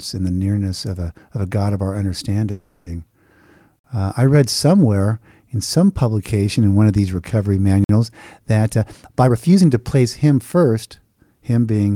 and the nearness of a, of a God of our understanding. Uh, I read somewhere in some publication in one of these recovery manuals that uh, by refusing to place Him first, Him being